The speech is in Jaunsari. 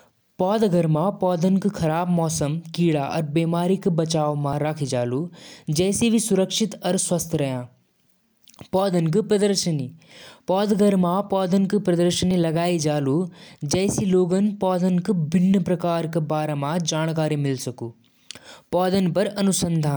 पर पकड़ बनाइ रखदु। इनके अलावा बैटरी, स्टीयरिंग, और लाइट सिस्टम भी महत्वपूर्ण होलि। सब संघटक मिलक गाड़ी